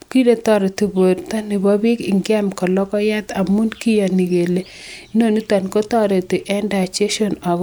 kiit ne toreti borta nebo biik ngeam ko lokoyat amun kiyoni kele inonito ko toreti eng digestion aku